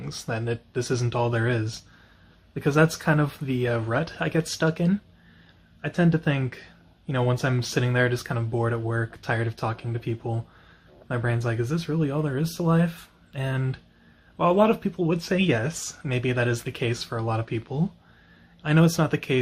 then it, this isn't all there is because that's kind of the uh, rut i get stuck in i tend to think you know once i'm sitting there just kind of bored at work tired of talking to people my brain's like is this really all there is to life and while a lot of people would say yes maybe that is the case for a lot of people i know it's not the case